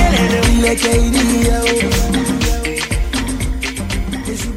skele, skele,